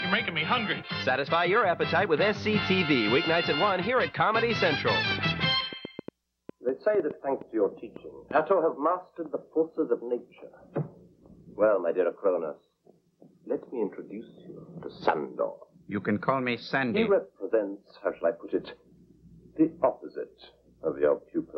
You're making me hungry. Satisfy your appetite with SCTV, weeknights at 1 here at Comedy Central. They say that thanks to your teaching, Ator have mastered the forces of nature. Well, my dear Acronis, let me introduce you to Sandor. You can call me Sandy. He represents, how shall I put it, the opposite of your pupil